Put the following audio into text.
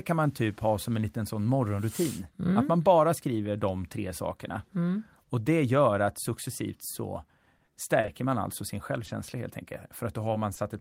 kan man typ ha som en liten sån morgonrutin. Mm. Att man bara skriver de tre sakerna. Mm. Och det gör att successivt så stärker man alltså sin självkänsla helt enkelt. För att då har man satt ett